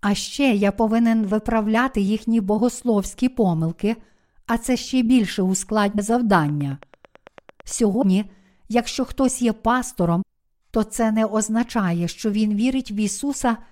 А ще я повинен виправляти їхні богословські помилки, а це ще більше ускладнює завдання. Сьогодні, якщо хтось є пастором, то це не означає, що він вірить в Ісуса